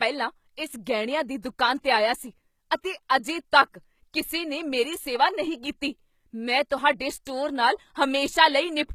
ਪਹਿਲਾਂ ਇਸ ਗਹਿਣਿਆਂ ਦੀ ਦੁਕਾਨ 'ਤੇ ਆਇਆ ਸੀ ਅਤੇ ਅਜੇ ਤੱਕ ਕਿਸੇ ਨੇ ਮੇਰੀ ਸੇਵਾ ਨਹੀਂ ਕੀਤੀ। ਮੈਂ ਤੁਹਾਡੇ ਸਟੋਰ ਨਾਲ ਹਮੇਸ਼ਾ ਲਈ